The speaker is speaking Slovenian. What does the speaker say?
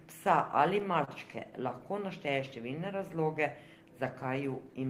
psa ali mačke lahko našteje številne razloge, zakaj ju